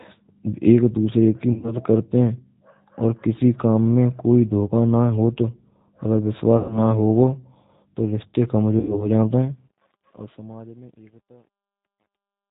Ek dusre ki madad karte hain aur kisi kam mein koi dhokha na ho to agar vishwas na ho to rishte kamjor jata hai aur samaj mein ekta ki kami hote